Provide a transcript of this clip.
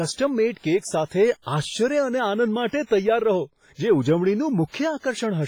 Custom made cake સાથે આશ્ચર્ય અને આનંદ માટે તૈયાર રહો, જે ઉજવણીનું મુખ્ય આકર્ષણ હશે.